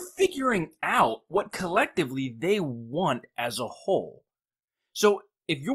figuring out what collectively they want as a whole. So if you're